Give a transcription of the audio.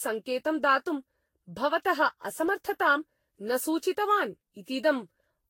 सङ्केतं दातुं भवतः असमर्थतां न सूचितवान् इतीदम्